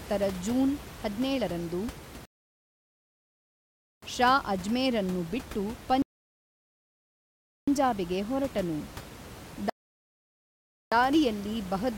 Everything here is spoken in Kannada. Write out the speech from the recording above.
ಹತ್ತರ ಜೂನ್ ಹದಿನೇಳರಂದು ಷಾ ಅಜ್ಮೇರನ್ನು ಬಿಟ್ಟು ಪಂಜಾಬಿಗೆ ಹೊರಟನು, ದಾರಿಯಲ್ಲಿ